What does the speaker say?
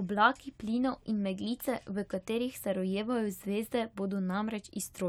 Oblaki plinov in meglice, v katerih se rojevajo zvezde, bodo namreč